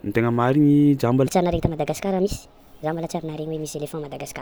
ny tegna marignyy zah mbola tsy ary naharegny ta Madagasikara misy. Zah mbola tsy ary naharegny hoe misy elefan Madagasikara,